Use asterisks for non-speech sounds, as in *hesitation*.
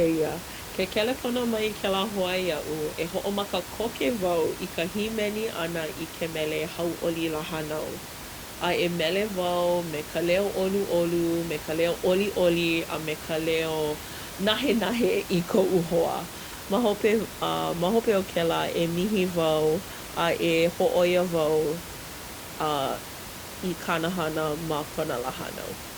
kēia. Ke kelepona mai kēlā hoa iaʻu i ka hīmeni ʻana i ke mele Hauʻoli Lā Hānau. A e mele wau me ka leo ʻoluʻolu me ka leo ʻoliʻoli a me ka leo *hesitation* *laughs* nahenahe i koʻu hoa. Ma hope *hesitation* a ma hope o kēlā e mihi wau a e hōʻoia wau a i kāna hana ma kona lā hānau.